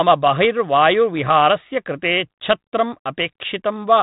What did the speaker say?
मम बहिर्वायुविहारस्य कृते छत्रम् अपेक्षितं वा